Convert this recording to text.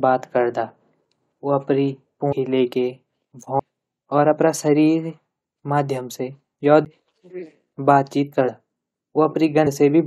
बात करदा ऊ अपरि पूँछ हिलेके और अपरा शरीर ग माध्यम से य बातचीत करदा उ अपरि गंध से भी